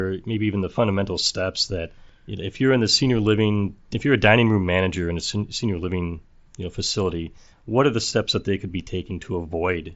or maybe even the fundamental steps that if you're in the senior living, if you're a dining room manager in a sen- senior living you know, facility, what are the steps that they could be taking to avoid